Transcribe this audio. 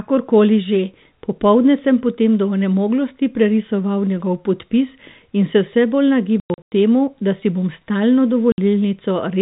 Kakorkoli že, popoldne sem potem do onemoglosti prerisoval njegov podpis in se vse bolj nagibal k temu, da si bom stalno dovolilnico